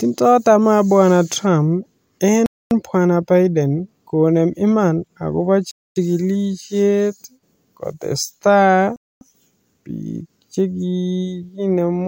Tindo tamaa Bwana Trump en Bwana Biden konem iman akobo chikilishet kotesta bik chekinemu